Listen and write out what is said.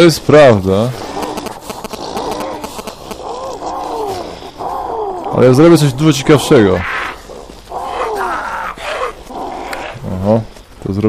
jest prawda. Ale ja zrobię coś dużo ciekawszego. Aha, to